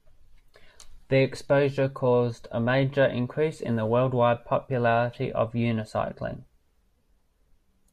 This exposure caused a major increase in the worldwide popularity of unicycling.